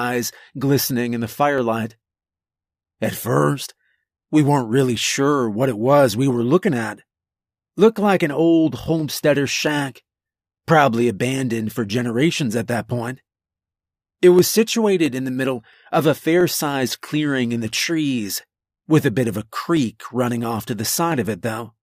eyes glistening in the firelight. At first, we weren't really sure what it was we were looking at. Looked like an old homesteader shack, probably abandoned for generations at that point. It was situated in the middle of a fair sized clearing in the trees, with a bit of a creek running off to the side of it, though.